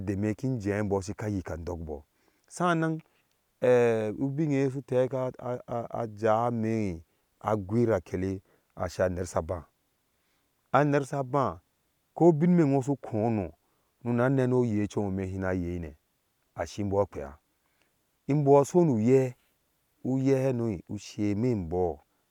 Yadda me kin jee imbɔɔ a shika yika dok bɔɔ saanna é ubun eye su teka a-a-a jamé a gwira kele asa a ner sa báá a ner sa báá ko bin me who sú kónó nuna neno oye comeeme shina yei ne ashin mbɔɔ a kweya imbɔɔ a sonu uye uyehanoi ase méébɔɔ